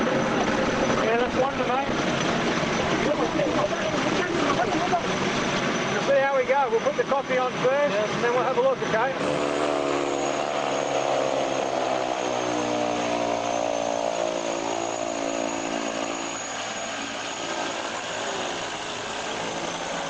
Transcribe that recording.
Yeah, that's one of them, mate. We'll see how we go. We'll put the coffee on first, yes. and then we'll have a look, okay?